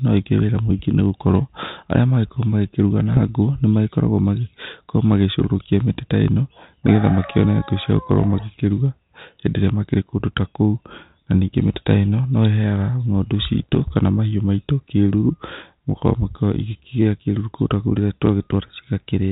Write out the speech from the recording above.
no ĩkĩrĩ wĩra mũIngĩ nĩ gũkorwo arĩa magĩkoragwo magĩkĩruga na ngũ nĩ magĩkoragwo magĩcũhũrũkia mĩtĩ ta ĩno nĩgetha makĩone ngũ cia gũkorwo magĩkĩruga hĩndĩ ĩrĩa makĩrĩ kũndũ ta kũu. Na ningĩ mĩtĩ ta ĩno no ĩheyaga ngo'ndu citũ kana mahiũ maitũ kĩruru kũu rĩrĩa twa gĩtwara cĩgakĩrĩe.